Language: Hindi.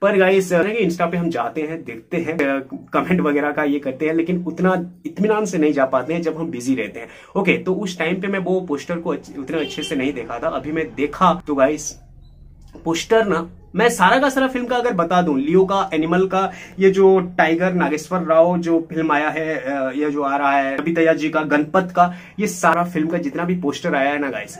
पर गाइस क्या ना कि इंस्टा पे हम जाते हैं देखते हैं कमेंट वगैरह का ये करते हैं लेकिन उतना इतमान से नहीं जा पाते हैं जब हम बिजी रहते हैं ओके तो उस टाइम पे मैं वो पोस्टर को उतना अच्छे से नहीं देखा था अभी मैं देखा तो गाइस पोस्टर ना मैं सारा का सारा फिल्म का अगर बता दूं लियो का एनिमल का ये जो टाइगर नागेश्वर राव जो फिल्म आया है ये जो आ रहा है रवि तैया जी का गणपत का ये सारा सारा फिल्म का जितना भी पोस्टर आया है ना गाइस